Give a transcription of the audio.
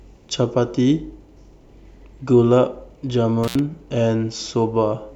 Chapati Gulab Jamun and Soba